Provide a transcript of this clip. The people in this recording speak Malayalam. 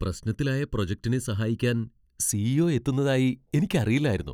പ്രശ്നത്തിലായ പ്രൊജക്റ്റിനെ സഹായിക്കാൻ സി. ഇ. ഒ. എത്തുന്നതായി എനിക്കറിയില്ലായിരുന്നു.